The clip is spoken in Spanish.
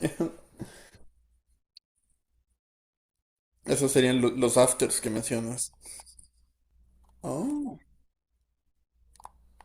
Esos serían lo- los afters que mencionas. Oh,